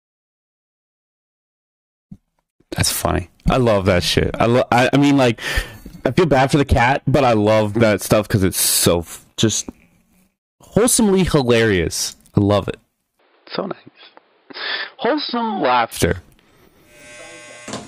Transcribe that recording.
That's funny. I love that shit. I lo- I, I mean, like, I feel bad for the cat, but I love that stuff because it's so just wholesomely hilarious. I love it. So nice. Wholesome laughter.